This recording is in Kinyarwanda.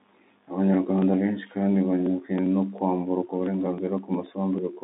Abanyarwanda benshi kandi bahangayikishijwe no kwamburwa uburenganzira ku masambu gakondo